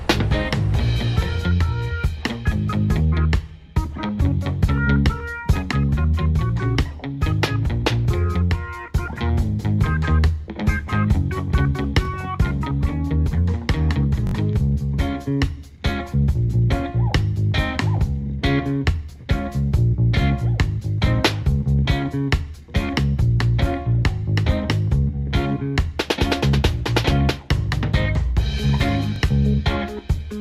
Thank you.